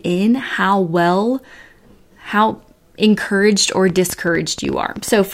in how well how encouraged or discouraged you are so for